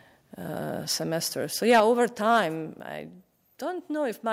uh, semester. So yeah, over time, I don't know if my